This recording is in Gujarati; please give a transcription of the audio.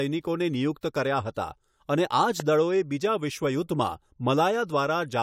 સૈનિકોને નિયુક્ત કર્યા હતા, અને આ જ દળોએ બીજા વિશ્વયુદ્ધમાં મલાયા દ્વારા